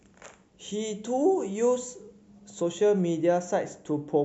he too used social media sites to